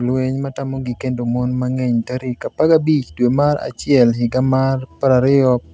lweny matamogi kendo mon mang'eny tarik 15 dwe mar achiel higa mar